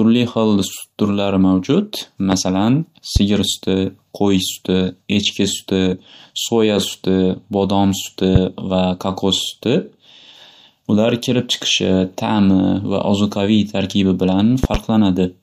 Turli xil sut turlari mavjud masal sigir suti, qo'y suti, echki suti, so'ya suti, bodom suti va kakos suti. Ular kelib chiqishi ta'mi va ozuqaviy tarkibi bilan farqlanadi.